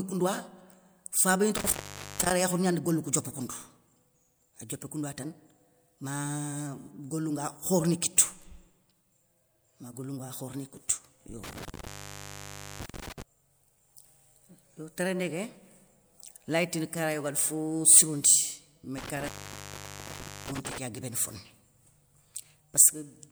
koundou wa, fabé ntakha sara yakharou gnanda golou kou diopa koundou. ad diopa koundou wa tane, ma goloun nga khoroni kitou, ma golou nga khoroni kitou yo. Yo téréndé ké, lay tini kara yogo ada fo sirondi, mé ké ya guébéni foné, passkeu